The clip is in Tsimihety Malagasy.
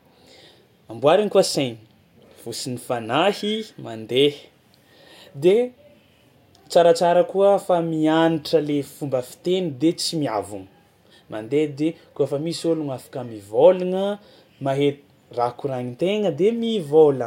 amboarina koa saigny, fo sy ny fanahy mandeha de tsaratsara koa fa mianatra le fomba fiteny de tsy miavogno, ma deha de kaofa misy ôlogno afaka mivôlagna mahay raha koragnin-tegna de mivôlagna